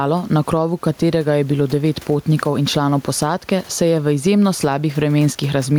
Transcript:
na krovu katerega je bilo devet potnikov in članov posadke se je v izjemno slabih vremenskih